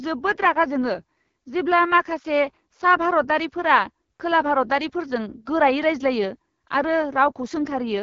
जोबोद रागा जोङो, जेब्ला माखासे सा भारतारिफोरा खोला भारतारिफोरजों गोरायै रायज्लायो आरो रावखौ सोंखारियो!